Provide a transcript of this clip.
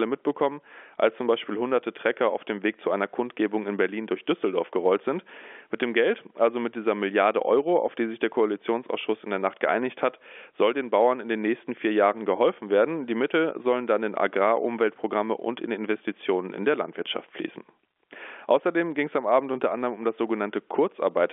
mitbekommen, als zum Beispiel hunderte Trecker auf dem Weg zu einer Kundgebung in Berlin durch Düsseldorf gerollt sind. Mit dem Geld, also mit dieser Milliarde Euro, auf die sich der Koalitionsausschuss in der Nacht geeinigt hat, soll den Bauern in den nächsten vier Jahren geholfen werden. Die Mittel sollen dann in Agrar-, Umweltprogramme und in Investitionen in der Landwirtschaft fließen. Außerdem ging es am Abend unter anderem um das sogenannte Kurzarbeitergeld.